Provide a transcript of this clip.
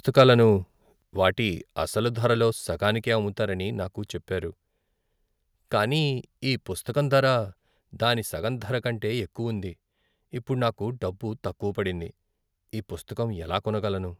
పుస్తకాలను వాటి అసలు ధరలో సగానికే అమ్ముతారని నాకు చెప్పారు, కానీ ఈ పుస్తకం ధర దాని సగం ధర కంటే ఎక్కువుంది. ఇప్పుడు నాకు డబ్బు తక్కువ పడింది, ఈ పుస్తకం ఎలా కొనగలను?